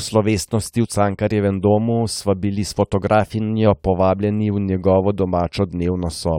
slovesnosti v Cankarjevem domu sva bili s fotografinjo povabljeni v njegovo domačo dnevno